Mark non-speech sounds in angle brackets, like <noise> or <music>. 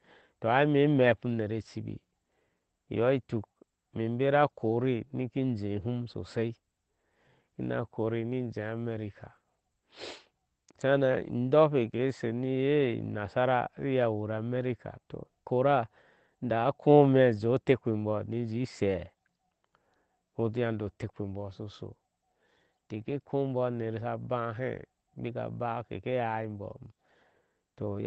toh ai ime imeepe uner adubi iyoi tuk im bere kori ni kir tajeeh hum sosli ina kori in ineei amerika sananan in dope ereh she she ni. iye unasara ati iye a wur amerika <hesitation> in kora anda a kɔɔ ime a jɛɛɨ otekpe emboo ni jin inshe yando otepe mbooo osho sho intech ke kɔɔ imboah a ner sha baa hi bika ba keke haar inbooh toh